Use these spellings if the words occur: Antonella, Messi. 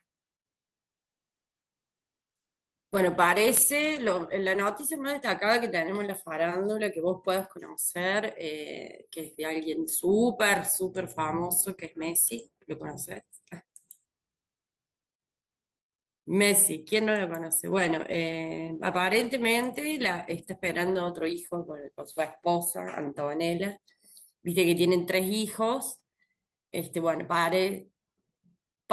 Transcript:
Bueno, parece lo- la noticia más destacada que tenemos en la farándula que vos puedas conocer, eh, que es de alguien súper, súper famoso, que es Messi. ¿Lo conoces? Messi, ¿quién no lo conoce? Bueno, eh, aparentemente la, está esperando otro hijo con, con su esposa, Antonella. Viste que tienen tres hijos. Este, bueno, pare,